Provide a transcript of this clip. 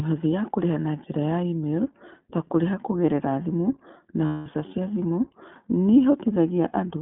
Mĩhothi ya kũrĩha na njĩra ya e-mail ta kũrĩha kũgerera thimũ na mbeca cia thimũ nĩ ĩhotithagia andũ